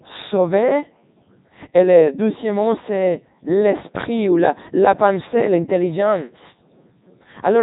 Sauver, Et le deuxième mot, c'est l'esprit ou la, la pensée, l'intelligence. Alors